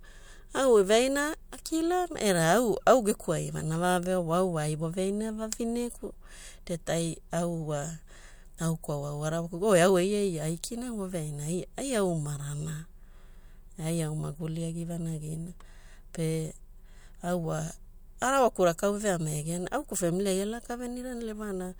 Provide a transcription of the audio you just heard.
au eveaina akilana, era au gekuai ana vaa veovoa au ai waveaina vavineku det i au wa nauku e au arawaku au eiai aikina voveaina ai au marana ne ai maguli vanagina pe au wa arawaku rakau eveamaiagiana au geku famili ai alaka venirana lewana